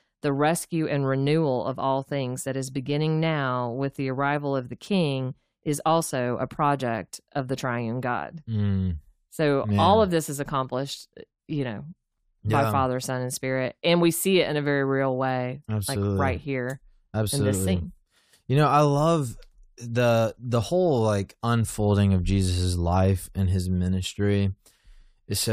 the rescue and renewal of all things that is beginning now with the arrival of the King is also a project of the triune God. Mm. So all of this is accomplished, uh, you know, yeah. by Father, Son, and Spirit. And we see it in a very real way. Absolutely. Like right here. Absolutely. In this scene. You know, I love the the whole like unfolding of Jesus's life and his ministry is so